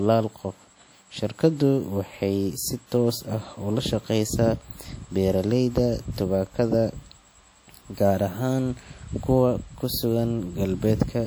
qof. Shirkaddu waxay si toos ah ula shaqeysaa beeraleyda tubaakada, gaar ahaan kuwa ku sugan galbeedka